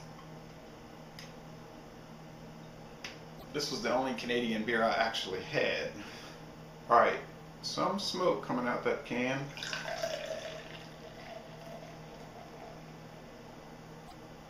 this was the only Canadian beer I actually had. Alright, some smoke coming out that can.